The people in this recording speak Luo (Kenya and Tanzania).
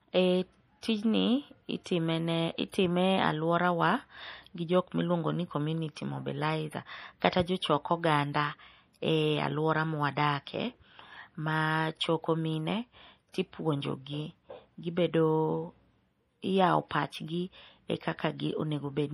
E tijni, itime e alworawa gi jok miluongo ni community mobilizer kata jochok oganda e alwora mwadakie, machoko mine ,tipuonjogi gibedo, iyawo pachgi kaka onego bed